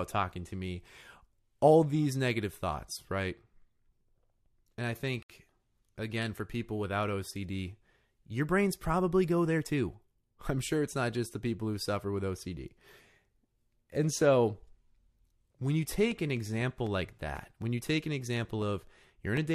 talking to me? all these negative thoughts, right? And I think, again, for people without OCD, your brains probably go there too. I'm sure it's not just the people who suffer with OCD. And so, when you take an example like that, when you take an example of you're in a